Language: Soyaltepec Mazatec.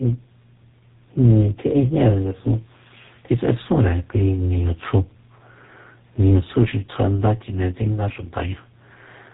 ijin tjib'ejñare ngasun tjis'esunre kui niñu tsjúu niñutsju xi tsjua nda chine tsinda xutañá